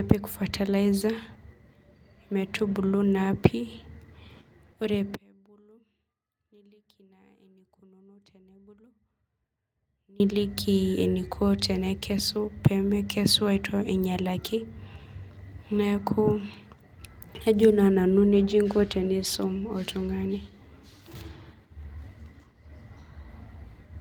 nepik fertilizer ore niliki eneiko tenekesu peemekesu ainyialaki neeku ajo naa nanu nejia inko tenisum oltung'ani